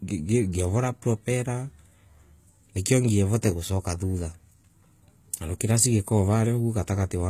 propella. nikio ngear ivote gucaka thutha nondu kirasi gikoragwa ki varia uguo gatagati